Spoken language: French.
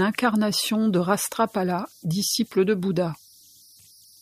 incarnation de Rastrapala, disciple du Bouddha.